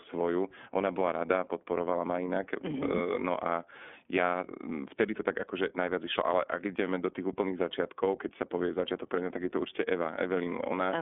svoju. Ona bola rada, podporovala ma inak, mm-hmm. no a ja vtedy to tak akože najviac išlo, ale ak ideme do tých úplných začiatkov, keď sa povie začiatok pre mňa, tak je to určite Eva, Evelyn. Ona